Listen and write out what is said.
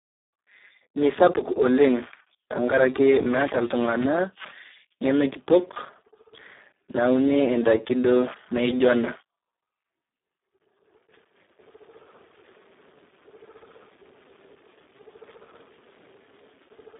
Mesapuk ole tang'araki meeta ltung'ana ng'eno kitook nauniee ndaaki doo naijo anaa .